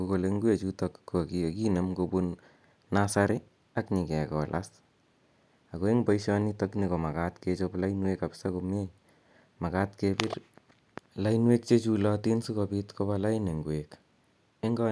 kole ngwechutok ko kikinem kopun nursery ak nyi kekolat. Ako eng' poishonitokni ko makat kechop lainwek kapsa komye. Lainwek che chulatin asikopit kopa lain ngwek. Eng'